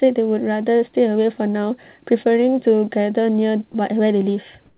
said they would rather stay away for now preferring to gather near where they live